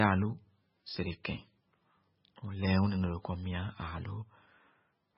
dãã-lu sere kẽn, õ lee wini nu doo kɔr mya á ããlõõ.